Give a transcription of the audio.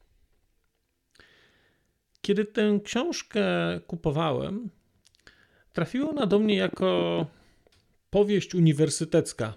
Kiedy tę książkę kupowałem, trafiła ona do mnie jako powieść uniwersytecka